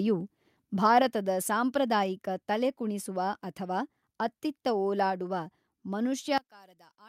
ಭಾರತದ ಸಾಂಪ್ರದಾಯಿಕ ತಲೆಕುಣಿಸುವ ಅಥವಾ ಅತ್ತಿತ್ತ ಓಲಾಡುವ, ಮನುಷ್ಯಾಕಾರದ